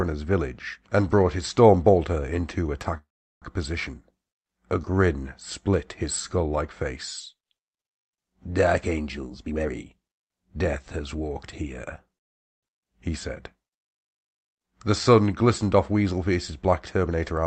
village, and brought his storm bolter into attack position. A grin split his skull-like face. Dark angels, be wary. Death has walked here, he said. The sun glistened off Weaselface's black Terminator